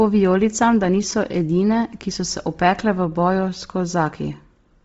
vijolicam, da niso edine, ki so se opekle v boju s kozaki.